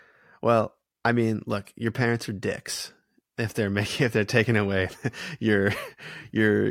well, I mean, look, your parents are dicks if they're making if they're taking away your your